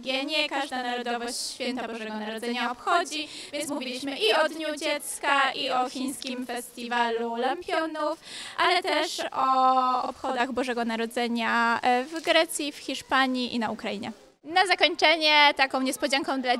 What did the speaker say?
Nie każda narodowość święta Bożego Narodzenia obchodzi, więc mówiliśmy i o Dniu Dziecka, i o chińskim festiwalu lampionów, ale też o obchodach Bożego Narodzenia E, w Grecji, w Hiszpanii i na Ukrainie. Na zakończenie taką niespodzianką dla